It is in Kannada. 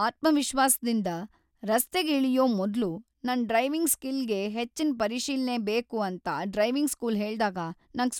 ಆತ್ಮವಿಶ್ವಾಸದಿಂದ್ ರಸ್ತೆಗೆ ಇಳಿಯೋ ಮೊದ್ಲು ನನ್ ಡ್ರೈವಿಂಗ್ ಸ್ಕಿಲ್ ಗೆ ಹೆಚ್ಚಿನ್ ಪರಿಶೀಲ್ನೆ ಬೇಕು ಅಂತ ಡ್ರೈವಿಂಗ್ ಸ್ಕೂಲ್ ಹೇಳ್ದಾಗ ನಂಗ್